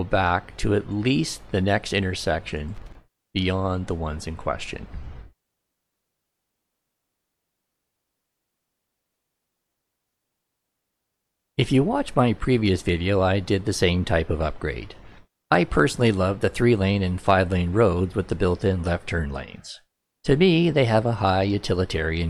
back to at least the next intersection beyond the ones in question. If you watch my previous video, I did the same type of upgrade. I personally love the 3-lane and 5-lane roads with the built-in left turn lanes. To me, they have a high utilitarian